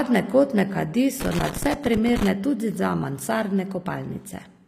kotne kadi so nadvse primerne tudi za mansardne kopalnice.